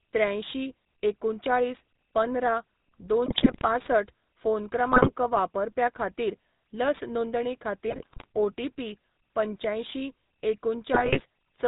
त्र्यांयशीं, एकुणचाळीस, पंदरा, दोनशें पांसठ फोन क्रमांक वापरप्या खातीर लस नोंदणी खातीर ओ.टी.पी. पंच्यांयशीं, एकुणचाळीस,